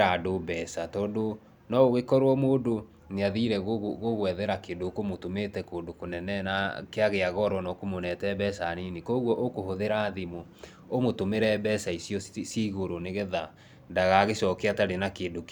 andũ mbeca, tondũ no ũgĩkorwo mũndũ nĩ athire gũgwethera kĩndũ ũkũmũtũmĩte kũndũ kũnene na kúĩagĩa goro no ũkũmũnete mbeca nyinyi, ũkũhũthira thĩmũ ũmũtũmĩre mbeca icio cigũrũ ndagagĩcoke atarĩ na kĩndũ